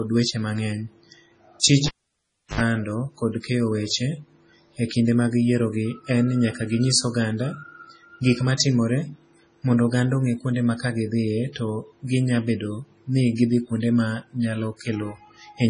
weche mangény. Tij lando, kod keyo weche e kinde mag yiero gi en ni nyaka ginyis oganda gik matimore, mondo oganda ongé kuonde ma ka gidhiye, to ginya bedo ni gidhi kuonde ma nyakelo